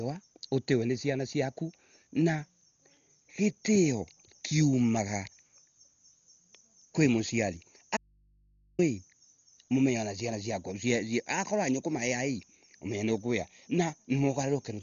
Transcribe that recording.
uttwe ni ciana ciaku, na gitio kiumaga kwi muciari. mwirii, mumenye wana ciana cikwa ni akarwa ma aii, umenye ni ukwia, na kurutana